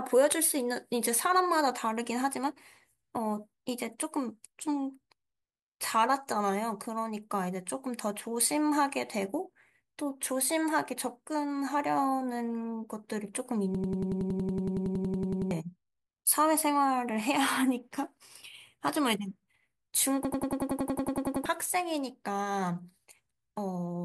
보여줄 수 있는, 이제 사람마다 다르긴 하지만, 어, 이제 조금, 좀 자랐잖아요. 그러니까 이제 조금 더 조심하게 되고, 또 조심하게 접근하려는 것들이 조금 있는 네. 사회생활을 해야 하니까. 하지만 이제 중고등학교 학생이니까, 어,